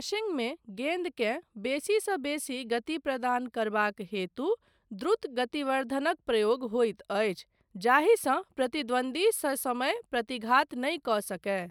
स्मैशिंगमे गेन्दकेँ बेसीसँ बेसी गति प्रदान करबाक हेतु द्रुत गतिवर्धनक प्रयोग होइत अछि जाहिसँ प्रतिद्वन्द्वी ससमय प्रतिघात नहि कऽ सकय।